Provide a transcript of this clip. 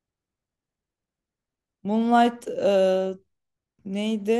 Moonlight e, neydi?